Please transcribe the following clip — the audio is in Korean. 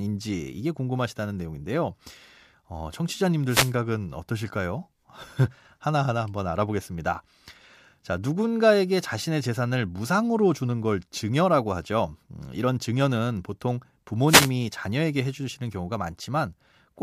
아닌지 이게 궁금하시다는 내용인데요. 어, 청취자님들 생각은 어떠실까요? 하나하나 한번 알아보겠습니다. 자, 누군가에게 자신의 재산을 무상으로 주는 걸 증여라고 하죠. 음, 이런 증여는 보통 부모님이 자녀에게 해주시는 경우가 많지만